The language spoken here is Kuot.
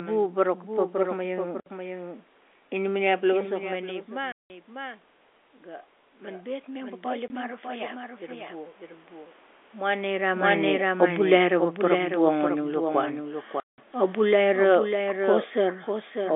man bu paparak maiong mila pasokmeng neipma, ga man betmeng popot ma tafa iap, ira buo. Muana ira mani, obulai ra paparak buong onim lakuan, obulau ra kokosar or